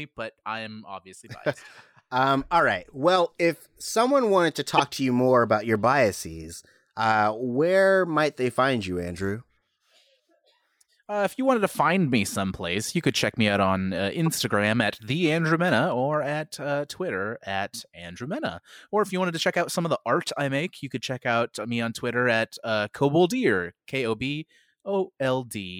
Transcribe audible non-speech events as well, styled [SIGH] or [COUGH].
but I am obviously biased. [LAUGHS] um, all right. Well, if someone wanted to talk to you more about your biases, uh, where might they find you, Andrew? Uh, if you wanted to find me someplace, you could check me out on uh, Instagram at the Andrew Mena or at uh, Twitter at Andrew Mena. Or if you wanted to check out some of the art I make, you could check out me on Twitter at uh, Koboldeer, K O B O L D